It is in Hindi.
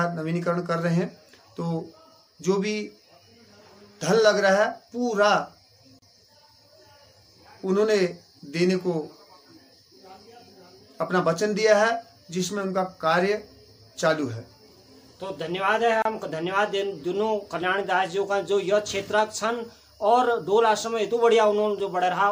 नवीनीकरण कर रहे हैं तो जो भी धन लग रहा है पूरा उन्होंने देने को अपना वचन दिया है जिसमें उनका कार्य चालू है तो धन्यवाद है हम धन्यवाद दोनों कल्याण दास जी का जो यह क्षेत्राक्षण और दो आश्रम हेतु बढ़िया उन्होंने जो बढ़ रहा